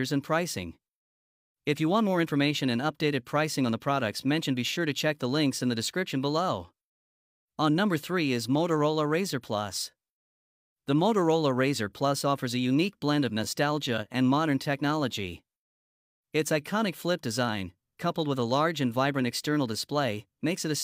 and pricing. If you want more information and updated pricing on the products mentioned, be sure to check the links in the description below. On number 3 is Motorola Razr Plus. The Motorola Razr Plus offers a unique blend of nostalgia and modern technology. Its iconic flip design, coupled with a large and vibrant external display, makes it a